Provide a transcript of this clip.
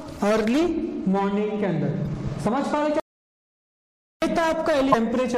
early morning के अंदर समझ पा रहे क्या था आपका टेम्परेचर